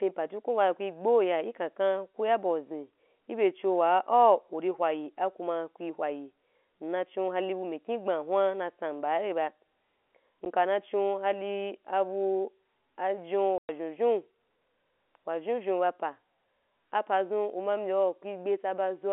ifin pajukun ba, ku gbe ya kakan, ku ya bau zīn, ibe chon wa au uri hwayi aku ma ku hwayi. Nna chon halim ba mikhi gba hun’a, na san ɓa’re ba. Nka na chon halim abu avyon vyon, wa vyon vyon ba pa. Apa zun, uma bya, ku gbe tsaba zoa,